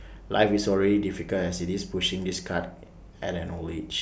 life is already difficult as IT is pushing this cart at an old age